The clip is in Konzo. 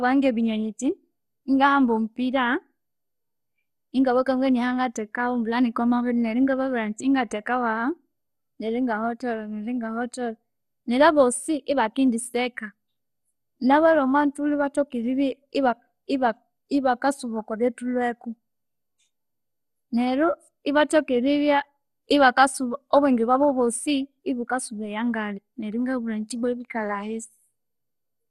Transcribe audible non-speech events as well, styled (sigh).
ngebinye nyithi ingahamba omupira ingabakangania ahangathekawu mbuli ni corner neryu ingababwira indi ingatheka waha neryu ingahotholha neryu ingahotholha neryu abosi ibakendiseka nabalwe omwathulhu ibathoka eribya (hesitation) ibakasuba okwabyathulweku neryu ibathoka eribya ibakasuba obwenge bwabu obwosi ibukasuba eyangalhi neryu ingababwira indi ibwa bikale ahisi